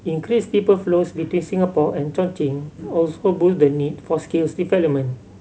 increased people flows between Singapore and Chongqing also boost the need for skills development